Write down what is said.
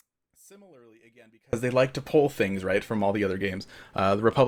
similarly, again, because they like to pull things right from all the other games, uh, the Republic